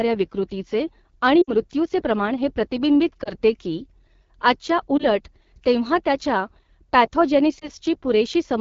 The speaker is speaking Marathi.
विकृतीचे आणि मृत्यूचे प्रमाण हे प्रतिबिंबित करते की, आजच्या उलट तेव्हा त्याच्या पॅथोजेनेसिसची पुरेशी समज